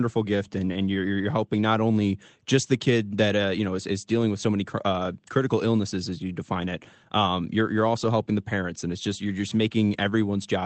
wonderful gift, and and you're you're helping not only just the kid that uh, you know is, is dealing with so many cr- uh, critical illnesses as you define it. Um, you're you're also helping the parents, and it's just you're just making everyone's job